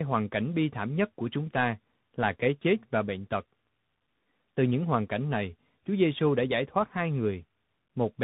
hoàn cảnh bi thảm nhất của chúng ta là cái chết và bệnh tật. Từ những hoàn cảnh này, Chúa Giêsu đã giải thoát hai người. Một